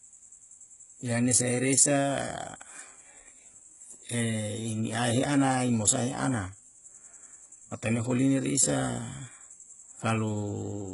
yane sae reisa i niae heana i mosae heana. matane holine re isa kalu